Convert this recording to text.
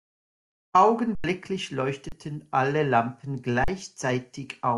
Augenblicklich leuchteten alle Lampen gleichzeitig